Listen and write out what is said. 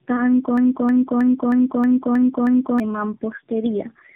están mampostería,